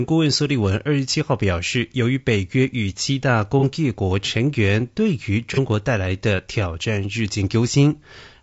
顾问苏利文二十七号表示，由于北约与七大工业国成员对于中国带来的挑战日渐揪心，